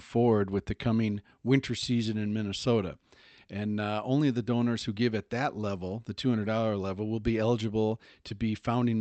forward with the coming winter season in Minnesota. And uh, only the donors who give at that level, the $200 level, will be eligible to be founding